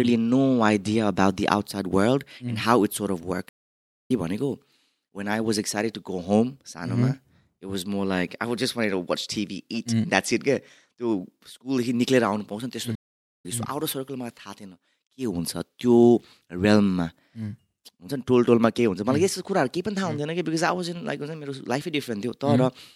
No idea about the outside world and how it's sort of works लागि भनेको when I was it to go home सानोमा it was more like I was just want watch TV it that's it school त्यो स्कुलदेखि निक्लेर आउनु पाउँछ त्यस्तो mm. लागि so outer circle मलाई थाहा थिएन के हुन्छ त्यो रेलममा mm. हुन्छ नि टोल टोलमा के हुन्छ मलाई mm. यस्तो कुराहरू केही पनि थाहा हुँदैन कि because I was in like हुन्छ मेरो लाइफै डिफ्रेन्ट थियो तर